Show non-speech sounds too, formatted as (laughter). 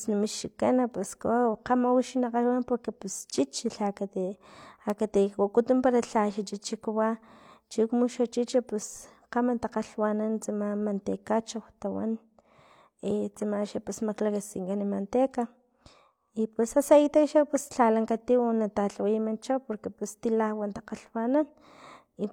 na mixkikan pus kawau kgama wixi nawayana porque pus chichi lha kati- lha kati wankun para lha xa chichikawa, chino como xa chichi pus kgama takgalhwanan tsama mantekachau tawan (hesitation) tsama xa maklakaskinkan manteca, i pus aceite xa lha lhalan katiw talhaway min chau porque pus stakgaw takgalhwanan i